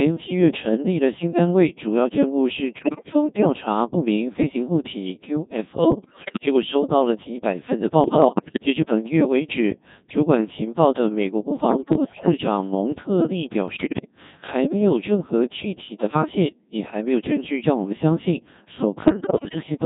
年七月成立了新单位，主要任务是追踪调查不明飞行物体 （UFO）。结果收到了几百份的报告。截至本月为止，主管情报的美国国防部次长蒙特利表示，还没有任何具体的发现。也还没有证据让我们相信所看到的这些